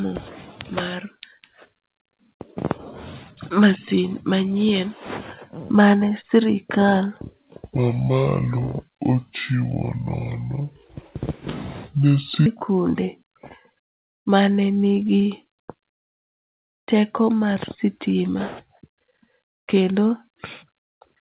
mar mashin manyien mane sirikal mamalo ochiwo nono ne sikunde mane nigi teko mar sitima, kendo